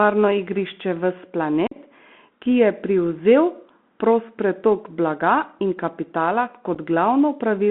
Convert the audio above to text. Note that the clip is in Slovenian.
varno igrišče ves planet, ki je privzel prost pretok blaga in kapitala kot glavno pravilo